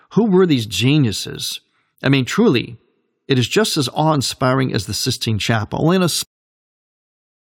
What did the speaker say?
Who were these geniuses? I mean, truly, it is just as awe inspiring as the Sistine Chapel, only on a smaller scale and